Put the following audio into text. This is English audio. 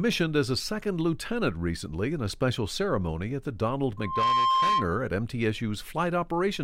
commissioned as a second lieutenant recently in a special ceremony at the Donald McDonald Hangar at MTSU's Flight Operations